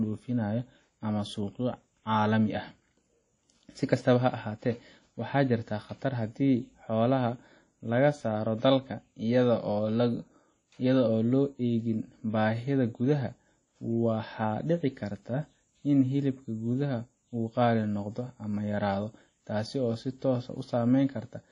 dhoofinaya ama suuqyo caalami ah. Si kastaba ha ahaatee, waxaa jirta khatar haddii xoolaha laga saaro dalka iyada oo aan loo eegin baahida gudaha. Waxaa dhici karta in hilibka gudaha uu qaali noqdo ama yaraado, taasoo si toos ah u saameyn karta